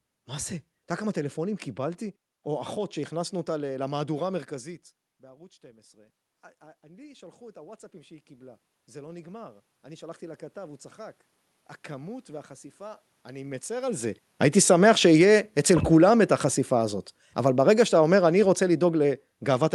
מה זה? אתה יודע כמה טלפונים קיבלתי? או אחות שהכנסנו אותה למהדורה המרכזית בערוץ 12, אני שלחו את הוואטסאפים שהיא קיבלה. זה לא נגמר. אני שלחתי לכתב, הוא צחק. הכמות והחשיפה, אני מצר על זה. הייתי שמח שיהיה אצל כולם את החשיפה הזאת. אבל ברגע שאתה אומר, אני רוצה לדאוג לגאוות